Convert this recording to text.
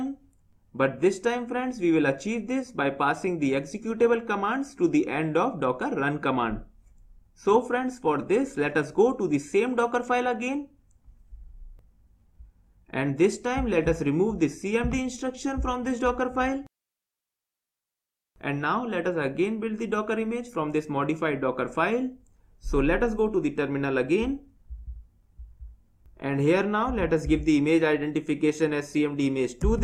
But this time friends we will achieve this by passing the executable commands to the end of docker run command. So friends for this let us go to the same docker file again and this time let us remove the cmd instruction from this docker file. And now let us again build the docker image from this modified docker file. So let us go to the terminal again and here now let us give the image identification as cmd image 2